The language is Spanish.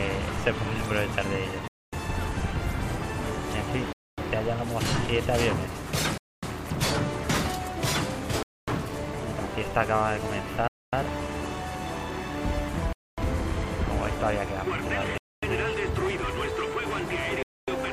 se pueden aprovechar de ellos. En fin, ya llevamos 7 aviones. La fiesta acaba de comenzar todavía queda